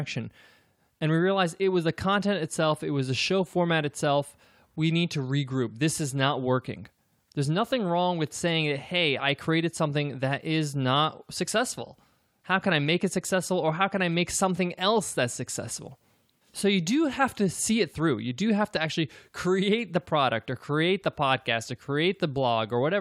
traction? And we realized it was the content itself, it was the show format itself. We need to regroup. This is not working. There's nothing wrong with saying hey, I created something that is not successful. How can I make it successful? Or how can I make something else that's successful? So you do have to see it through. You do have to actually create the product or create the podcast or create the blog or whatever